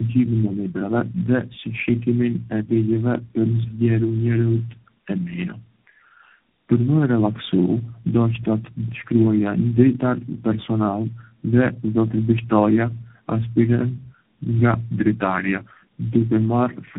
leximin e librave dhe shikimin e videove për me zgjeru njohuritë e mia. Për me u relaksu, ndoshta do të shkruaja një ditar personal dhe do të vështroja hapësirën nga dritarja, duke marrë